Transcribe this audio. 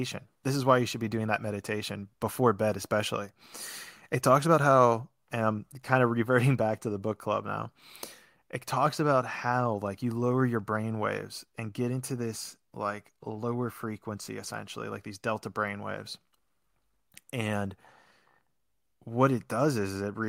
This is why you should be doing that meditation before bed, especially. It talks about how and I'm kind of reverting back to the book club now. It talks about how like you lower your brain waves and get into this like lower frequency essentially, like these delta brain waves. And what it does is, is it